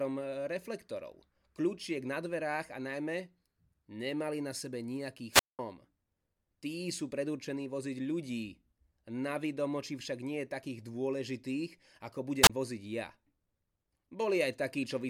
tvarom e, reflektorov, kľúčiek na dverách a najmä nemali na sebe nejaký chróm. Tí sú predurčení voziť ľudí, na vidomoči však nie je takých dôležitých, ako budem voziť ja. Boli aj takí, čo